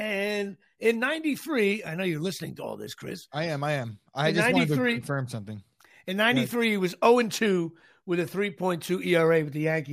And in 93, I know you're listening to all this, Chris. I am. I am. I in just wanted to confirm something. In 93, he was 0 and 2 with a 3.2 ERA with the Yankees.